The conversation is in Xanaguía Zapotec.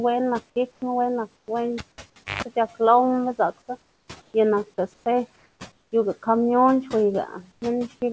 wen nak gikma wen nak, c̲h̲ak loma zaꞌksa y nakga spej yuga kamion xwiyga minn xki